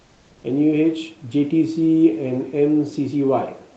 N U H J T C and M C C Y